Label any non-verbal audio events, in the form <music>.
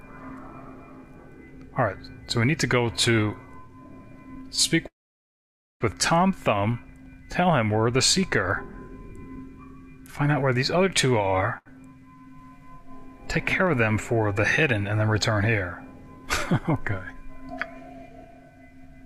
Alright, so we need to go to speak with Tom Thumb, tell him we're the Seeker, find out where these other two are, Take care of them for the hidden and then return here. <laughs> okay.